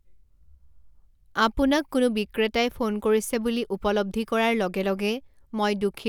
আপোনাক কোনো বিক্ৰেতাই ফোন কৰিছে বুলি উপলৱ্ধি কৰাৰ লগে লগে, মই দুঃখিত,